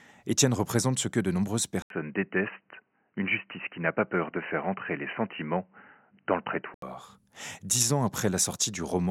Étienne représente ce que de nombreuses personnes détestent, une justice qui n'a pas peur de faire entrer les sentiments dans le prétoire. Dix ans après la sortie du roman,